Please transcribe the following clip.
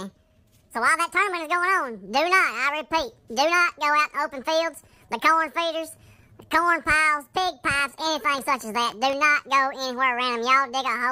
So while that tournament is going on, do not, I repeat, do not go out in open fields, the corn feeders, the corn piles, pig pipes, anything such as that. Do not go anywhere them. Y'all dig a hole